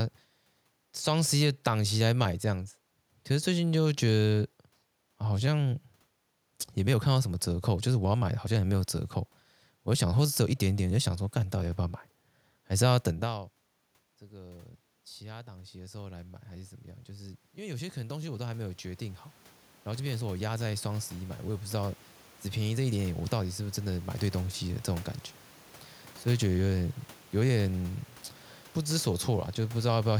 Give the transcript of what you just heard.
双十一的档期来买这样子。其实最近就觉得好像 也没有看到什么折扣，就是我要买的好像也没有折扣。我想，或是只有一点点，就想说，干到底要不要买，还是要等到这个其他档期的时候来买，还是怎么样？就是因为有些可能东西我都还没有决定好，然后就变成说我压在双十一买，我也不知道只便宜这一点点，我到底是不是真的买对东西的这种感觉，所以觉得有点有点不知所措啦，就不知道要不要